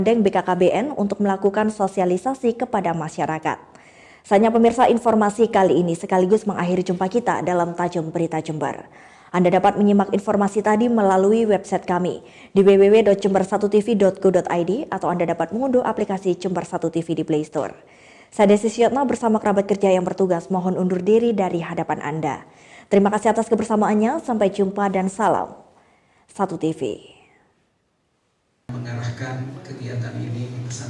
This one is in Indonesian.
BKKBN untuk melakukan sosialisasi kepada masyarakat. Sanya pemirsa informasi kali ini sekaligus mengakhiri jumpa kita dalam Tajam Berita Jember. Anda dapat menyimak informasi tadi melalui website kami di wwwcumber 1 tvgoid atau Anda dapat mengunduh aplikasi Cumber 1 TV di Play Store. Saya Desi Syotno bersama kerabat kerja yang bertugas mohon undur diri dari hadapan Anda. Terima kasih atas kebersamaannya, sampai jumpa dan salam. Satu TV. Mengarahkan kegiatan ini